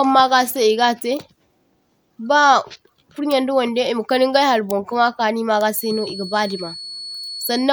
ma ga se iga te ba kurnyaŋ da wande ima kani ingai hari boŋ kama kani maga se no iga ba dima, sannaŋ